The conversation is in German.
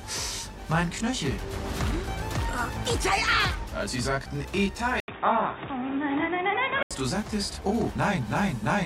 mein Knöchel. Äh, Itai, ah! Als sie sagten, Itai, ah. Oh, nein, nein, nein, nein, nein. Als du sagtest, oh, nein, nein, nein,